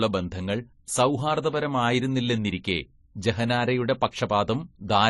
ബന്ധങ്ങൾ സൗഹാർദ്ദപരമായിരുന്നില്ലെന്നിരിക്കെ, ജഹനാരയുടെ പക്ഷപാതം